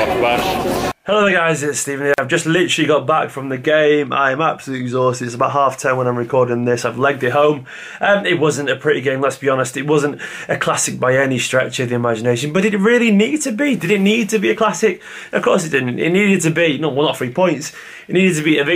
yeah. Hello there guys, it's Steven here. I've just literally got back from the game. I'm absolutely exhausted. It's about half ten when I'm recording this. I've legged it home. Um, it wasn't a pretty game, let's be honest. It wasn't a classic by any stretch of the imagination, but did it really need to be? Did it need to be a classic? Of course it didn't. It needed to be, no, well not three points. It needed to be a